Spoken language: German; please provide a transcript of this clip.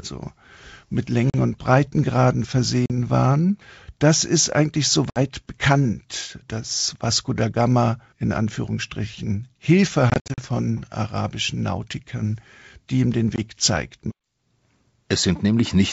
also mit Längen und Breitengraden versehen waren. Das ist eigentlich soweit bekannt, dass Vasco da Gama in Anführungsstrichen Hilfe hatte von arabischen Nautikern, die ihm den Weg zeigten. Es sind nämlich nicht